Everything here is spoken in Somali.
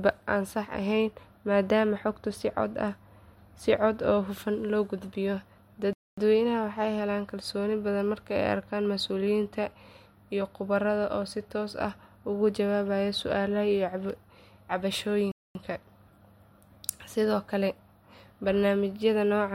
aan sax ahayn maadaama xogtu si cad oo hufan loo gudbiyo. Dadweynaha waxay helaan kalsooni badan marka ay arkaan mas’uuliyiinta iyo khubarada oo si toos ah uga jawaabaya su’aalaha iyo cabashooyinka. Sidoo kale barnaamijyada noocan